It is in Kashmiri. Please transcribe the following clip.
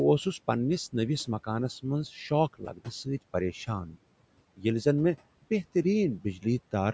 بہٕ اوس پننس نٔوس مکانس منٛز شاک لگنہٕ سۭتۍ پریشان ییٚلہ زن مےٚ بہترییٖن بجلی تارٕ